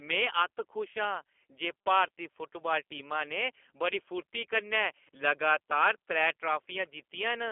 में अत्त खुश आं जे भारती फुटबाल टीमा ने बड़ी फुर्ती कन्नै लगातार त्रै टाफियां जित्तियां न